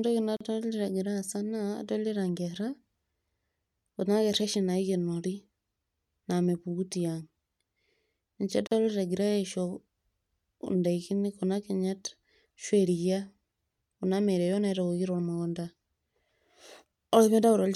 entoki nadolita egira aasa naa kadolita inkerra, inkuti kerra oshi naikenori naa mepuku tiang', ninche adolita egirai aisho indaiki, kuna kinyat ashu erikia, kuna rikia naitayuoki te emukunda ore peyie intayu